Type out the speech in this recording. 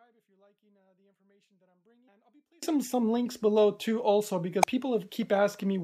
if you're liking uh, the information that I'm bringing. And I'll be placing some links below too also because people keep asking me